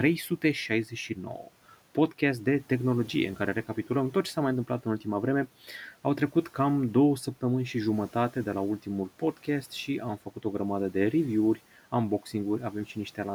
369, podcast de tehnologie în care recapitulăm tot ce s-a mai întâmplat în ultima vreme. Au trecut cam două săptămâni și jumătate de la ultimul podcast și am făcut o grămadă de review-uri, unboxing-uri, avem și niște